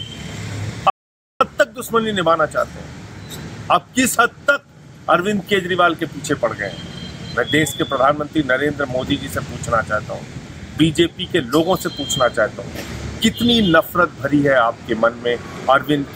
होगी हद तक दुश्मनी निभाना चाहते हैं अब किस हद तक अरविंद केजरीवाल के पीछे पड़ गए हैं मैं देश के प्रधानमंत्री नरेंद्र मोदी जी से पूछना चाहता हूँ बीजेपी के लोगों से पूछना चाहता हूँ कितनी नफरत भरी है आपके मन में अरविंद